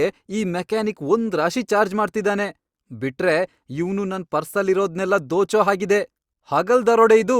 ಈ ಮೆಕ್ಯಾನಿಕ್ ಒಂದ್ರಾಶಿ ಚಾರ್ಜ್ ಮಾಡ್ತಿದಾನೆ. ಬಿಟ್ರೆ ಇವ್ನು ನನ್ ಪರ್ಸಲ್ಲಿರೋದ್ನೆಲ್ಲ ದೋಚೋ ಹಾಗಿದೆ. ಹಗಲ್ ದರೋಡೆ ಇದು!